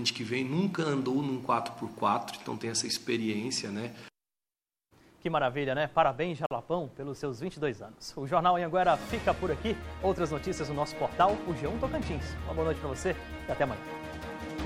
gente que vem nunca andou num 4x4, então tem essa experiência, né? Que maravilha, né? Parabéns, Jalapão, pelos seus 22 anos. O Jornal Anhanguera fica por aqui. Outras notícias no nosso portal, o G1 Tocantins. Uma boa noite para você e até amanhã.